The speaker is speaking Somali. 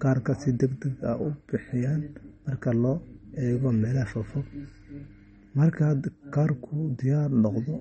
qaar kaarka si degdeg ah ku bixiyaan marka loo eego meelaha fogfog. Marka kaarkaagu diyaar noqdo,